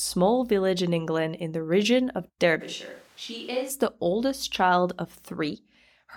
small village in England in the region of Derbyshire. She is the oldest child of three. Her